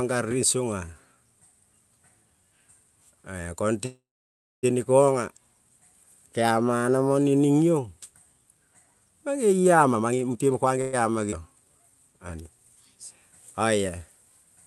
gariring song-a, oia konte ke-a mana mone ning iong, mange i-ama mange mute mo kuang geama geong oia